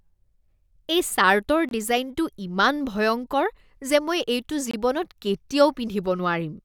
এই ছাৰ্টৰ ডিজাইনটো ইমান ভয়ংকৰ যে মই এইটো জীৱনত কেতিয়াও পিন্ধিব নোৱাৰিম।